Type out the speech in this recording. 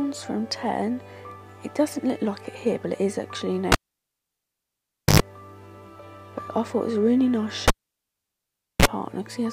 from 10 It doesn't look like it here but it is actually I thought it was a really nice shirt, partner because he